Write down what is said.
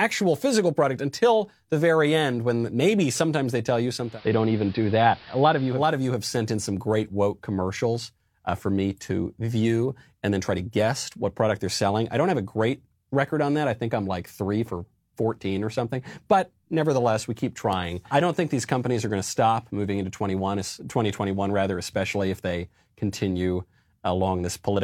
actual physical product until the very end when maybe sometimes they tell you, sometimes they don't even do that. A lot of you have sent in some great woke commercials uh, for me to view and then try to guess what product they're selling. I don't have a great record on that. I think I'm like three for 14 or something. But nevertheless, we keep trying. I don't think these companies are going to stop moving into 21, 2021, rather, especially if they continue along this political